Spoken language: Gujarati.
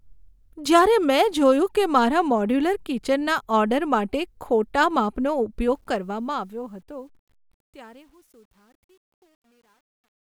જ્યારે મેં જોયું કે મારા મોડ્યુલર કિચનના ઓર્ડર માટે ખોટા માપનો ઉપયોગ કરવામાં આવ્યો હતો, ત્યારે હું સુથારથી ખૂબ નિરાશ થયો